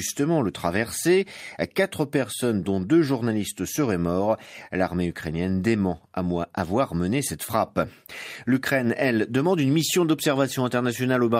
justement le traversait. Quatre personnes dont deux journalistes seraient morts. L'armée ukrainienne dément à moi avoir mené cette frappe. L'Ukraine, elle, demande une mission d'observation internationale au